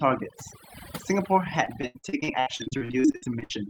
targets Singapore had been taking action to reduce its emissions